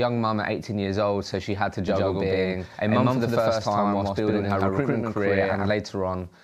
young mum at 18 years old, so she had to juggle being a mum for the first time whilst building her recruitment career and later on